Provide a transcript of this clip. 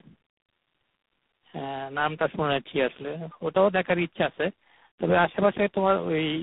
হ্যাঁ নামটা শুনেছি আসলে ওটাও দেখার ইচ্ছা আছে তবে আশেপাশে তোমার ওই